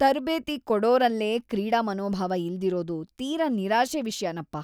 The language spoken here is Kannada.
ತರ್ಬೇತಿ ಕೊಡೋರಲ್ಲೇ ಕ್ರೀಡಾ ಮನೋಭಾವ ಇಲ್ದಿರೋದು ತೀರಾ ನಿರಾಶೆ ವಿಷ್ಯನಪ್ಪ.